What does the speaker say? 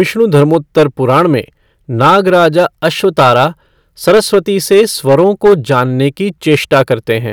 विष्णुधर्मोत्तर पुराण में, नाग राजा अश्वतारा सरस्वती से स्वरों को जानने की चेष्ठा करते हैं।